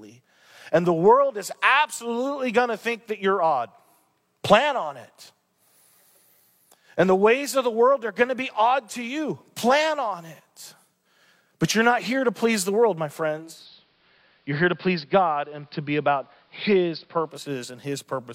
And the world is absolutely gonna think that you're odd. Plan on it. And the ways of the world are going to be odd to you. Plan on it. But you're not here to please the world, my friends. You're here to please God and to be about His purposes and His purposes